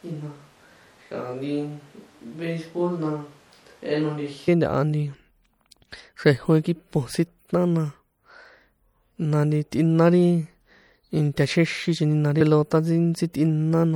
na xi̱kaha nti beisbol na jehe nonte jié ntaha nti xrejo equipo siṭa, na, na nti tꞌina ri inta chjexin chojni, na ri pelota ntsíntsí tꞌina na